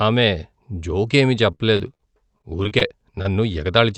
ఆమె జోక్ ఏమీ చెప్ప లేదు, ఊరికే నన్ను ఎగతాళి